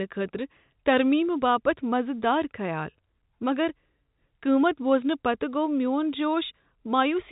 خٲطرٕ ترمیمہٕ باپتھ مزٕ دار خیال، مگر قۭمتھ بوزنہٕ پتہٕ گوٚو میٛون جوش مایوسی